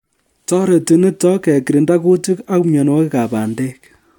Toreti nito kekirinda kutiik ak mienwokikab bandek